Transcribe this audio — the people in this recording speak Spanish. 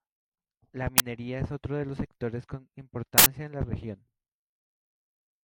La minería es otro de los sectores con importancia en la región.